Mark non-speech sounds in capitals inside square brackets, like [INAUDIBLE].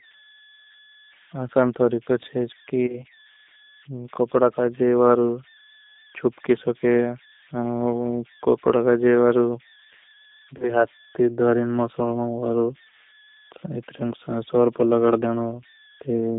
असान तोरीका शेज की। का जेवारू छूप की सोके कोपड़ा का जेवारू दुई। हाथ [HESITATION] ती धूरिन मसल मां वारू। इतने सौर पर लगड़ेन